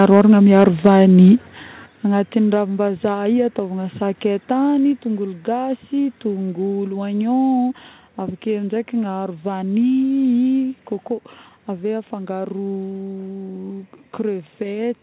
ôragna miaro vanille, agnaty ravim-bazaha igny ataovagna saikaitagny, tongolo gasy, tongolo oignion avekeo ndraiky miaro vanille.yy, coco, aveo afangaro crevette